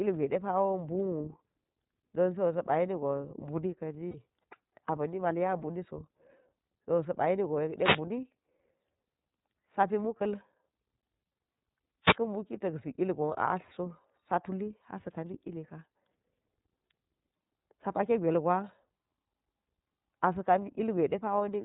ilgwe depawo bunwu dan so sa̱ba̱ yeri go mbuni kan ni a bi ni mal bya mbuni so, so sa̱ba̱ yemigo yet de bubuni, sapi mu kle ka̱mbuk ta̱k zi ilgo a atla so, sa tuli as kamik ilika, sa pake gwel gwa asa̱ kamik ilgwe ɗepawo nik